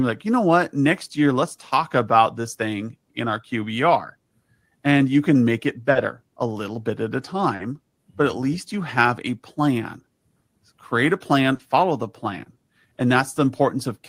like, you know what? Next year, let's talk about this thing in our QBR. And you can make it better a little bit at a time, but at least you have a plan. Create a plan, follow the plan. And that's the importance of